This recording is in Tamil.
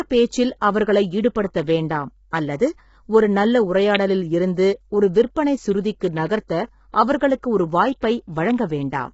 பேச்சில் அவர்களை ஈடுபடுத்த வேண்டாம் அல்லது ஒரு நல்ல உரையாடலில் இருந்து ஒரு விற்பனை சுருதிக்கு நகர்த்த அவர்களுக்கு ஒரு வாய்ப்பை வழங்க வேண்டாம்.